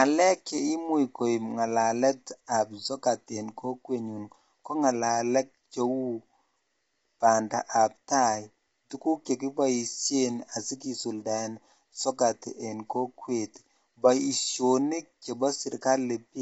Ng'alek cheimuch koib ng'alaletab sokat en kokwenyun ko ng'alalet cheu bandab taai, tukuk chekiboishen asikisuldaen sokat en kokwet, boishonik chebo serikali